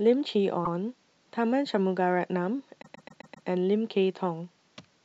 Lim Chee Onn Tharman Shanmugaratnam and Lim Kay Tong